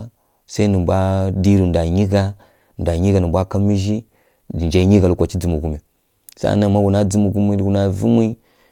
sai nǝ mbwa dǝyirǝ mbwa nyi gha mbwa nyi gha nǝ nja ka mǝzhi nǝ nja nyi gha lokaci dzǝm ghumi saˈa nan ma nuwa dzǝm ghumǝ saá nan má nuwa dzǝm ghumǝ nǝ nuwa vǝ mu